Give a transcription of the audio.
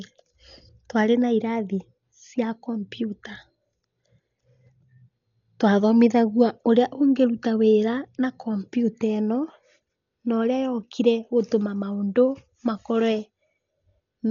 twarĩ na irathi cia kompiuta, twathomithagua ũrĩa ũngĩruta wĩra na kompyuta ĩno, na ũrĩa yokire gũtũma maũndũ makorwe